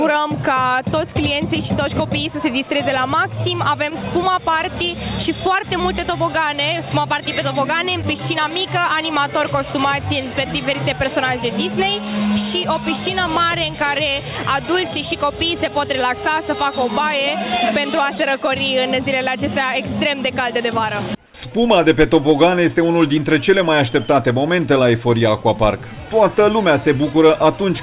asigurăm ca toți clienții și toți copiii să se distreze la maxim. Avem spuma party și foarte multe tobogane, spuma party pe tobogane, în piscina mică, animator costumați în pe diferite personaje Disney și o piscină mare în care adulții și copiii se pot relaxa, să facă o baie pentru a se răcori în zilele acestea extrem de calde de vară. Spuma de pe tobogan este unul dintre cele mai așteptate momente la Eforia Aquapark. Toată lumea se bucură atunci